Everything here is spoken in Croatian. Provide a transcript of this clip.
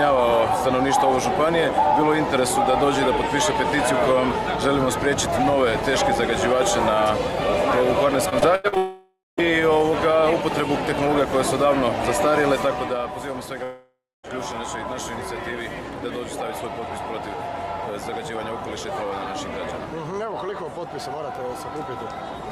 sačinjavao stanovništvo ove županije, bilo interesu da dođe da potpiše peticiju kojom želimo spriječiti nove teške zagađivače na u Hornetskom zaljevu i ovoga upotrebu tehnologija koje su davno zastarile, tako da pozivamo sve priključe našoj, inicijativi da dođu staviti svoj potpis protiv e, zagađivanja okoliša i trovanja naših građana. Mhm, evo koliko potpisa morate kupiti e,